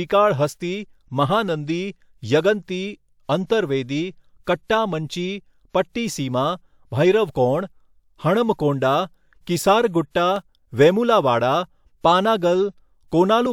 Srikalahasti, Mahanandi, Yaganti, Antarvedi, Kattamanchi, Pattiseema, Bhairavakona, Hanamkonda, Keesaragutta, Vemulawada, Panagal,